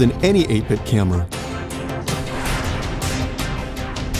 than any 8-bit camera.